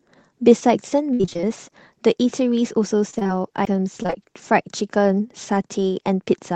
besides sandwiches the eateries also sell items like Fried Chicken satay and pizza